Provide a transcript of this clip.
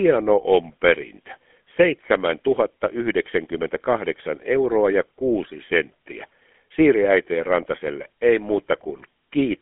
hieno on perintö. 7098 euroa ja 6 senttiä. Siiri äiteen Rantaselle ei muuta kuin kiitos,